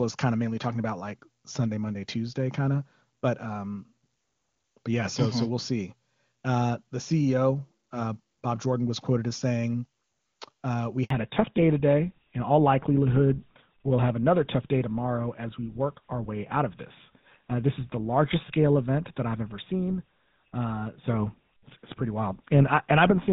is kind of mainly talking about like Sunday, Monday, Tuesday, kind of. But um, but yeah, so mm-hmm. so we'll see. Uh, the CEO uh, Bob Jordan was quoted as saying, uh, "We had a tough day today. In all likelihood, We'll have another tough day tomorrow as we work our way out of this. Uh, this is the largest scale event that I've ever seen. Uh, so it's, it's, pretty wild. And I, and I've been